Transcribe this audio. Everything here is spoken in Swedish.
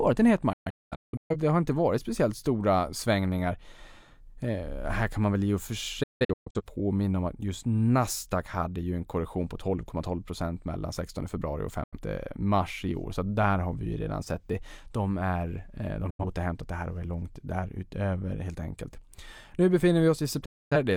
varit en het marknad och det, det har inte varit speciellt stora svängningar. Eh, här kan man väl i och för sig också påminna om att just Nasdaq hade ju en korrektion på 12,12 mellan 16 februari och 5 mars i år. Så där har vi ju redan sett det. De, är, eh, de återhämtat det här och är långt därutöver helt enkelt. Nu befinner vi oss i september, det är